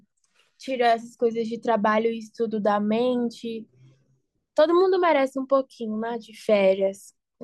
Tiro essas coisas de trabalho e estudo da mente. Todo mundo merece um pouquinho, né, de férias.